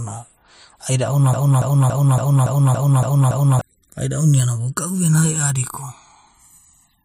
anana aida unam aida’u na iana voga’u vemia a’aedi ko